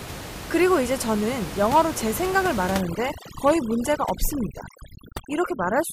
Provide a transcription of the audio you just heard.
그리고 이제 저는 영어로 제 생각을 말하는데 거의 문제가 없습니다. 이렇게 말할 수